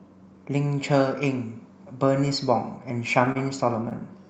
Ling Cher Eng Bernice Wong and Charmaine Solomon